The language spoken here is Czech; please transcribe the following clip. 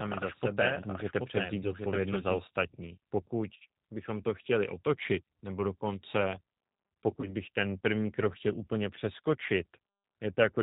sami za sebe a až poté můžete převzít zodpovědnost za ostatní. Pokud bychom to chtěli otočit, nebo dokonce pokud bych ten první krok chtěl úplně přeskočit, je to jako